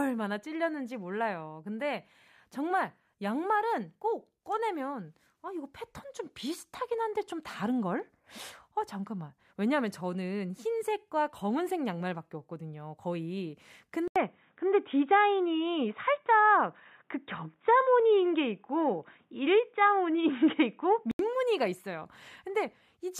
얼마나 찔렸는지 몰라요. 근데 정말 양말은 꼭 꺼내면 아 이거 패턴 좀 비슷하긴 한데 좀 다른 걸? 어 잠깐만. 왜냐하면 저는 흰색과 검은색 양말밖에 없거든요. 거의. 근데 근데 디자인이 살짝 그 격자무늬인 게 있고 일자무늬인 게 있고 민무늬가 있어요. 근데 이